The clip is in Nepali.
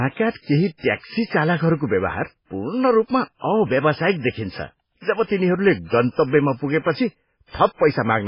यहाँका केही ट्याक्सी चालकहरूको व्यवहार पूर्ण रूपमा अव्यावसायिक देखिन्छ जब तिनीहरूले गन्तव्यमा पुगेपछि थप पैसा माग्न